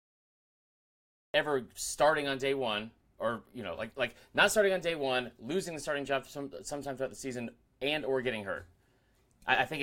ever starting on day one, or you know, like like not starting on day one, losing the starting job some, sometime throughout the season, and or getting hurt. I, I, think